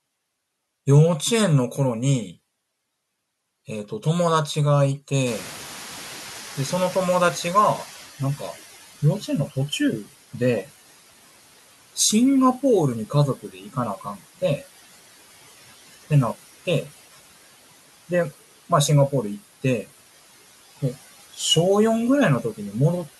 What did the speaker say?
幼稚園の頃に、えっと、友達がいて、で、その友達が、なんか、幼稚園の途中で、シンガポールに家族で行かなあかんくて、ってなって、で、まあ、シンガポール行って、で、小4ぐらいの時に戻っ